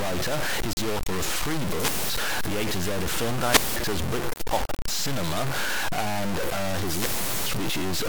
writer. He's the author of three The A to Z of Film Directors, Britpop Cinema, and uh, which is